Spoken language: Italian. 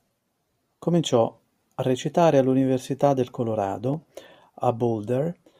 Cominciò a recitare all'Università del Colorado a Boulder,